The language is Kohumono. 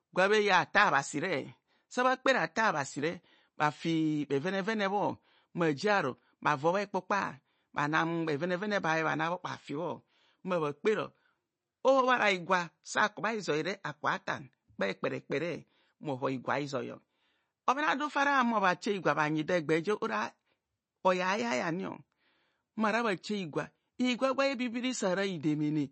gwa bhe yar atar bassey sa bha kpe ata bassey bhavi bhevene vene bho mma bha jiaru bhavo hekpu kpa bhanam bhevene ba bhe bhana bho ava fi bho mma bha kpero so hobhara higwa sasa bha ku bha hizoire bha tan bha ekperekpe mmoho hig wa a'hizoi bhoven a'odu fara bha humor bha cha higwa bhayidor egba je ora oya yai ani mma hara bha chehigwa gwa ebibiri sa hara hidemene